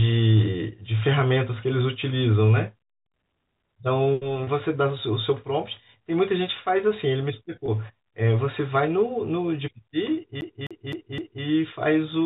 de, de ferramentas que eles utilizam, né? Então, você dá o seu, o seu prompt. Tem muita gente que faz assim, ele me explicou. É, você vai no, no GPT e faz